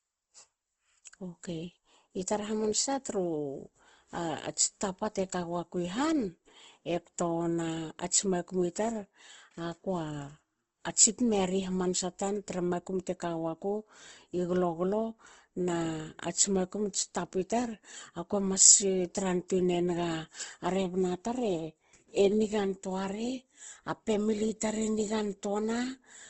Okei itar hamansa tru ats tapa teka guaku i han ekto wona ats makum i tar akua a chief meri hmansa tan tra makum teka guaku i gloglo, na ats makum ats tapi tar akue masi tran tuine naga a rebna tar nigantoari. a pemili tar e nigantoana